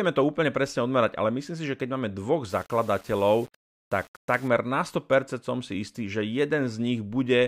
to úplne presne odmerať, ale myslím si, že keď máme dvoch zakladateľov, tak takmer na 100% som si istý, že jeden z nich bude